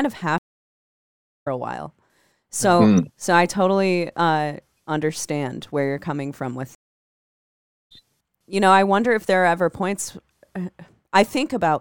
of have a while. So, mm-hmm. so I totally uh, understand where you're coming from with you know, I wonder if there are ever points uh, I think about